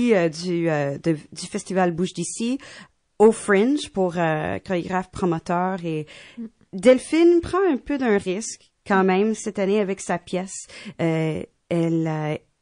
du, du festival Bouge d'ici au Fringe pour chorégraphe promoteur et mm. Delphine prend un peu d'un risque quand même cette année avec sa pièce. Euh, elle a euh,